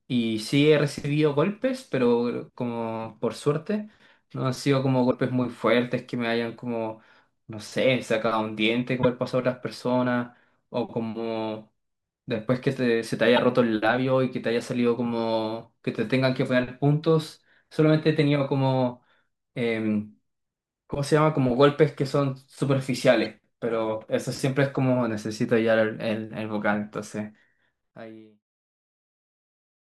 y sí he recibido golpes, pero como por suerte no han sido como golpes muy fuertes que me hayan como, no sé, sacado un diente puede pasar a otras personas o como... Después que te- se te haya roto el labio y que te haya salido como que te tengan que poner puntos, solamente he tenido como, em, ¿cómo se llama? Como golpes que son superficiales, pero eso siempre es como necesito ya el, el, el vocal. Entonces, ahí, si es que algún día hacía algún así,